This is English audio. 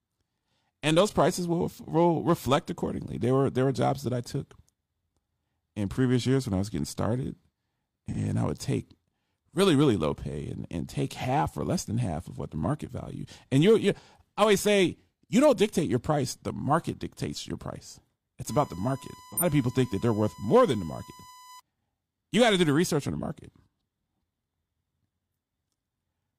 And those prices will, will reflect accordingly. There were there were jobs that I took in previous years when I was getting started, and I would take really really low pay and, and take half or less than half of what the market value. And you you I always say you don't dictate your price; the market dictates your price. It's about the market. A lot of people think that they're worth more than the market. You got to do the research on the market.